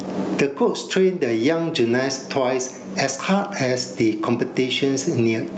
the coach trained the young gymnast twice as hard as the competitions neared